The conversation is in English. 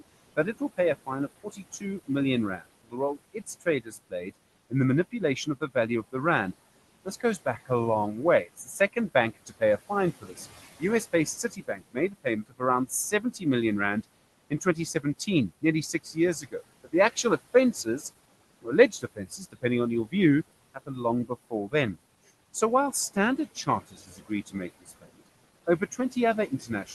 that it will pay a fine of 42 million rand for the role its traders played in the manipulation of the value of the rand. This goes back a long way. It's the second bank to pay a fine for this. US based Citibank made a payment of around 70 million rand in 2017, nearly six years ago. But the actual offences, or alleged offences, depending on your view, happened long before then. So while Standard Chartered has agreed to make this payment, over 20 other international